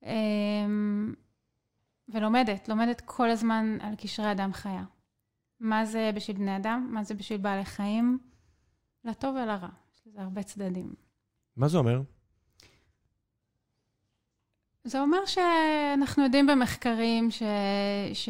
ולומדת, לומדת כל הזמן על קשרי אדם חיה. מה זה בשביל בני אדם, מה זה בשביל בעלי חיים, לטוב ולרע. יש לזה הרבה צדדים. מה זה אומר? זה אומר שאנחנו יודעים במחקרים ש... ש...